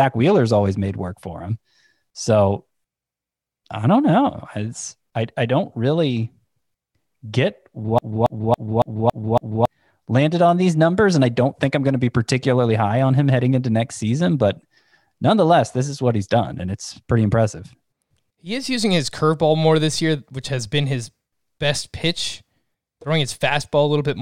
Zach Wheeler's always made work for him. So I don't know. It's I I don't really get why landed on these numbers, and I don't think I'm going to be particularly high on him heading into next season. But nonetheless, this is what he's done, and it's pretty impressive. He is using his curveball more this year, which has been his best pitch. Throwing his fastball a little bit